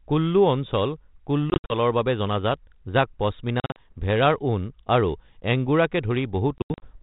কুল্লু অঞ্চল কুল্লু চাদৰৰ বাবে জনাজাত, যাক পশমিনা, ভেড়াৰ ঊণ আৰু এংগোৰাকে ধৰি বহুতো